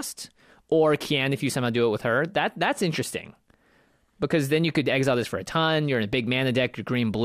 past, or Kianne if you somehow do it with her. That that's interesting. Because then you could exile this for a ton. You're in a big mana deck, you're green